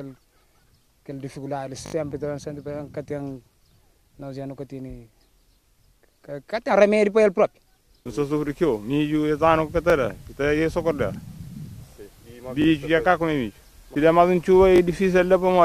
aquele, aquele dificuldade, sempre deviam sempre que tem, nós já nunca tinha, que tem remédio para ele próprio. Não se sofre que milho é dano que terá, que tem isso acordar. Bicho, cá com Se बीज या का कमी किद्याक मागीर चुवा डिफीज जाल्ल्या प्रमाण